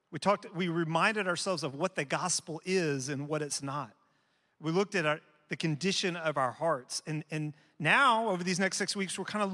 We talked, we reminded ourselves of what the gospel is and what it's not. We looked at our, the condition of our hearts. And, and now, over these next six weeks, we're kind of